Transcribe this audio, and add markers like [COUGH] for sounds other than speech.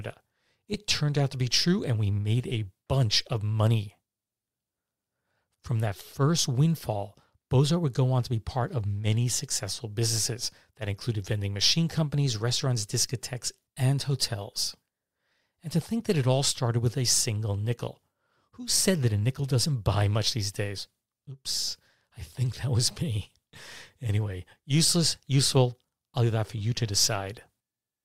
It turned out to be true, and we made a bunch of money. From that first windfall, Bozart would go on to be part of many successful businesses that included vending machine companies, restaurants, discotheques, and hotels. And to think that it all started with a single nickel. Who said that a nickel doesn't buy much these days? Oops, I think that was me. [LAUGHS] Anyway, useless, useful, I'll leave that for you to decide.